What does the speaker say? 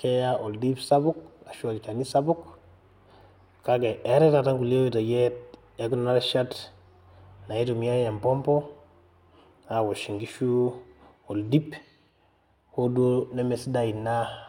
keya oldip sapuk ashu olchani sapuk kake eetae taata nkulie oitoi e ekuna rishat naitumiae empompo awosh inkishu oldip hoduo nemesidai ina